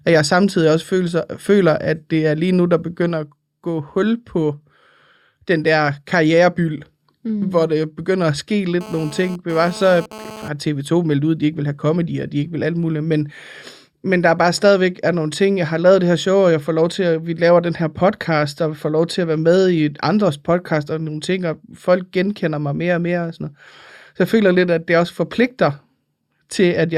at jeg samtidig også føler, føler, at det er lige nu, der begynder at gå hul på den der karrierebyld, mm. hvor det begynder at ske lidt nogle ting. Det var så har TV2 meldt ud, at de ikke vil have comedy, og de ikke vil alt muligt, men men der er bare stadigvæk er nogle ting, jeg har lavet det her show, og jeg får lov til at, vi laver den her podcast, og får lov til at være med i et andres podcast, og nogle ting, og folk genkender mig mere og mere, og sådan noget. Så jeg føler lidt, at det også forpligter til, at